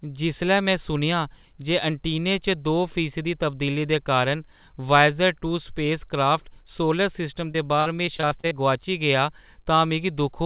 जिसलै में सुनेआ जे ऐंटीने च दो फीसदी तब्दीली दे कारण Voyager two spacecraft solar system दे बाह्‌र हमेशा आस्तै गोआची गेआ तां मिगी दुख